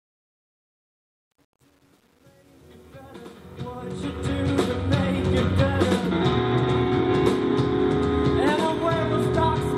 it can do